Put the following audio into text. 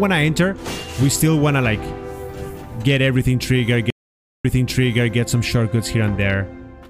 want to enter. We still want to like get everything triggered, get some shortcuts here and there.